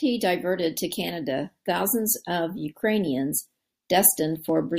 he diverted to Canada thousands of Ukrainians destined for